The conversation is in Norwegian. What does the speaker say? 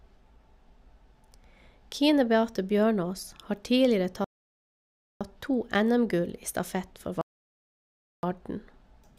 Kine Beate Bjørnås har tidligere tatt to NM-gull i stafett for Varden.